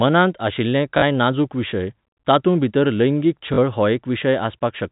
मनांत आशिल्ले कांय नाजूक विशय, तातूंभितर लैंगीक छळ हो एक विशय आसपाक शकता